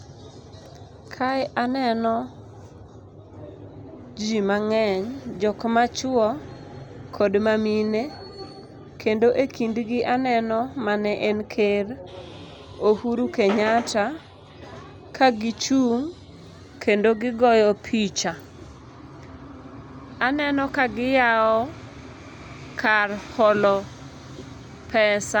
Kae aneno ji mang'eny. Jok machuo kod ma mine, kendo e kindgi aneno ma ne en ker Ohuru Kenyatta kagichung' kendo gigoyo picha. Aneno kagiyawo kar holo pesa,